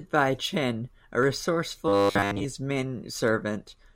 by Chin, a resourceful Chinese manservant,